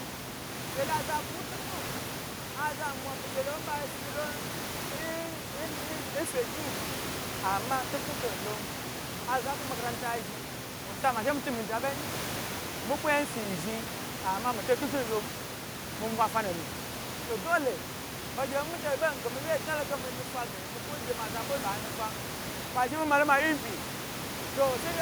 fe laza ku tnutnu aza musa bege nfe kni fe kni ama atutu to lo azaku makaranta zhri musama she mi to midabo yin miku zhri ama mito knu knu bn mi bwa fa nuto dole mito bonge miwye dna lon mi nufage miku gye ma zakwoyi ba na fa kwa zhni mi malo ma wi vi to ofe fu